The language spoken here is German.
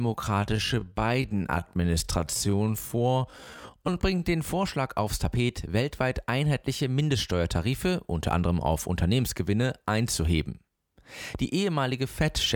Biden-Administration vor und bringt den Vorschlag aufs Tapet, weltweit einheitliche Mindeststeuertarife, unter anderem auf Unternehmensgewinne, einzuheben. Die ehemalige Fed-Chefin